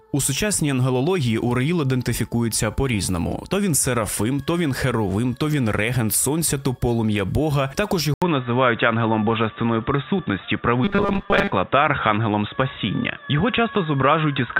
У сучасній ангелології Ураїл ідентифікується по-різному: то він серафим, то він херовим, то він регент сонця, то полум'я Бога. Також його називають ангелом божественної присутності, правителем пекла та архангелом спасіння. Його часто зображують із